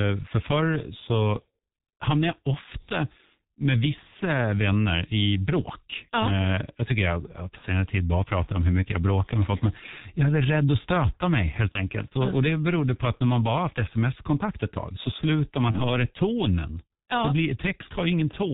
Eh, för förr så hamnar jag ofta med vissa vänner i bråk. Ja. Eh, jag tycker jag på senare tid bara pratar om hur mycket jag bråkar med folk, men jag är rädd att stöta mig helt enkelt. Och, mm. och Det berodde på att när man bara haft sms-kontakt ett tag, så slutar man höra tonen. Ja. Det blir, text har ju ingen ton